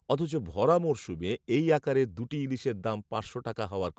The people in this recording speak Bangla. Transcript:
অথচ ভরা মরসুমে এই আকারের দু’টি ইলিশের দাম পাঁচশো টাকা হওয়ার